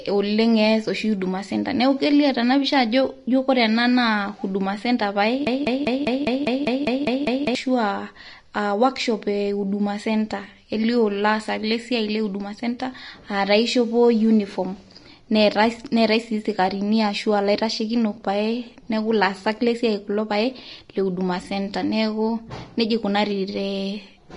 oleng Huduma center. Neaku kelio tena picha ijo kore ena naa Huduma center pae arashu aa workshop e huduma center. Elio ilaasak le siai le Huduma center aataa eishopo uniform. Neatai sii isikarini ashua laitashekinok pae, neaku ilaasak le siai pae le Huduma center. Neaku neija eikunari